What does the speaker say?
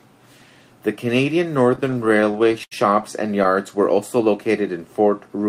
The Canadian Northern Railway shops and yards were also located in Fort